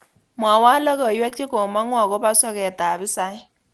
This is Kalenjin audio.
Mwawon logoywek chegomangu agoba soketab hisaik